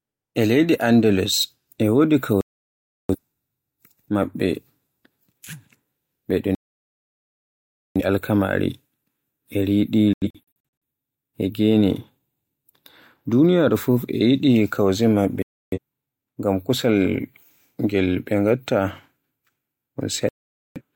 E leydi Andalus e wodi cuisine maɓɓe ɓe ɗun alkamaari e riɗiri e gene. Duniyaaru fuf e yiɗi cuisine maɓɓe ngam kusel angel ɓe ngata un seɗɗa.